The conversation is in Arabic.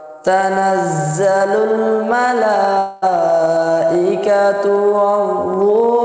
تنزل الملائكة والروح